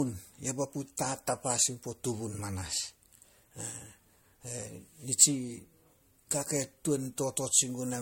Ya papu ta- tapa sin puo tubun manas. Yi tsika ke tuan totot sin guna